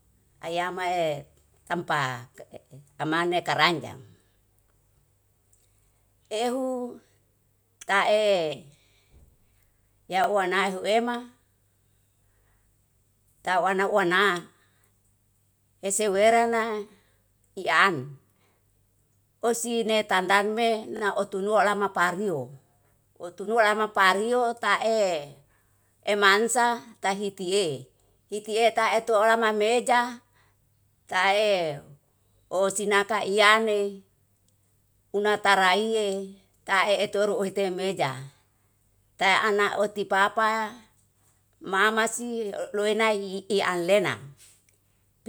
yamae tampa e amane karanjang. Ehu tae yauwa nahu ehuema tawana wana, esewerna ian ohsi ne tandan me naoutu nuo oalama paririo outu nuo oalama paririo tae emansa tahitie hitie taetu olama meja tae osinaka iyane unatara iye tae eteru ohite meja. Ta ana oti papa, mama si, loi nai ianlena